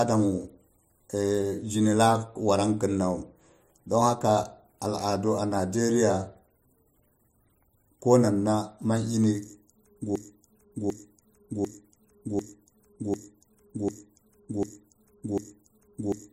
ga zhini laak watrang kinnawu. Don haka al'adu a nigeria konana man iri ga